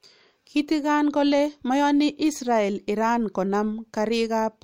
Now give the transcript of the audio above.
Kitigan kole : "Mayani Israel Iran konam kariikab